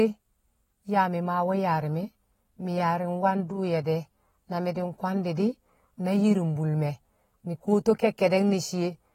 yaa mi̱ ma we̱ yaari̱me̱ mi̱ maa wa ndṵṵ ye̱ de̱, na mi̱ di̱ nkwandi̱ di̱ na yiram bul me̱ me̱ kuwo to ke̱kke̱ de̱k ne̱ shiye